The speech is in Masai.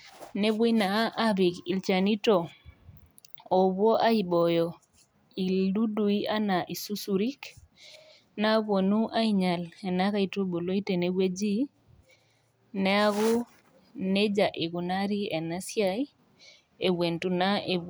nepuoi naa apik ilchanito oopuo aibooyo ildudui anaa isusurik, naawuonu ainyal ena kaitubului tene wueji, neaku neija eikunaari ena siai, ewuen eitu naa